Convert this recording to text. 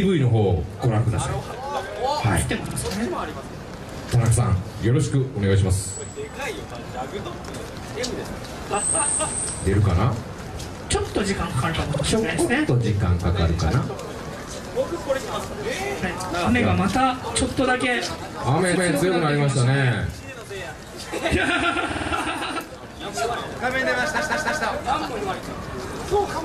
PV の方をご覧ください、はい、田中さんよろしくお願いします出るかなちょっと時間かかるかもしれないですねちょっと時間かかるかな僕これ来ます、えー、雨がまたちょっとだけ雨強くなりましたね 画面出ました何も言われそそうか